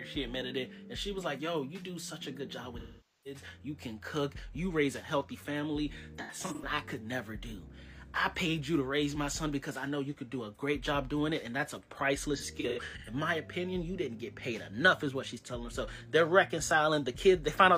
She admitted it. And she was like, yo, you do such a good job with You can cook. You raise a healthy family. That's something I could never do. I paid you to raise my son because I know you could do a great job doing it, and that's a priceless skill. In my opinion, you didn't get paid enough, is what she's telling him. So they're reconciling. The kid, they find out